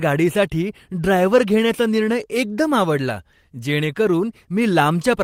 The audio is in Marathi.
गाडीसाठी ड्रायव्हर घेण्याचा निर्णय एकदम आवडला, जेणेकरून मी लांबच्या